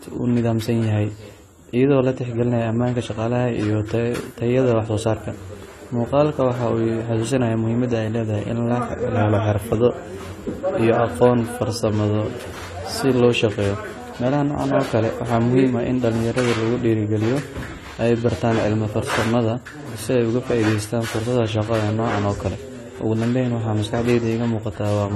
u nidaamsan yahay, iyadoo la tixgelinayo ammaanka shaqaalaha iyo tayada waxsoosaarka. Muuqaalkan waxa uu i xusuusinayaa muhiimadda ay leedahay in la helo xirfado iyo aqoon farsamo si loo shaqeeyo meelaha noocan oo kale ah. Waxaa muhiim ah in dhalinyarada lagu dhiirrigeliyo inay bartaan cilmiga farsamada si ay uga faa’iideystaan fursadaha shaqo ee noocan oo kale ah. Ugu dambayn, waxa maskaxda iiga muuqata waa